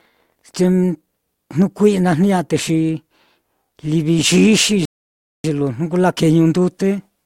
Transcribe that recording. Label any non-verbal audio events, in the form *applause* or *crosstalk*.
*hesitation* jnu kui'i naá, xi nala yixi jnu kuu lakeñu ndute naá